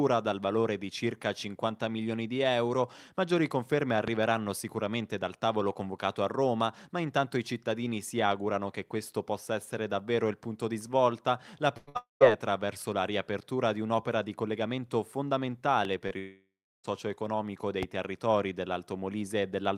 dal valore di circa 50 milioni di euro. Maggiori conferme arriveranno sicuramente dal tavolo convocato a Roma, ma intanto i cittadini si augurano che questo possa essere davvero il punto di svolta, la prima pietra verso la riapertura di un'opera di collegamento fondamentale per socio-economico dei territori dell'Alto Molise e dell'Alto